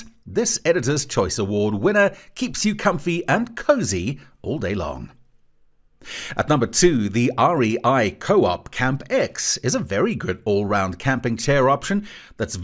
this Editor's Choice Award winner keeps you comfy and cosy all day long. At number two, the REI Co op Camp X is a very good all round camping chair option that's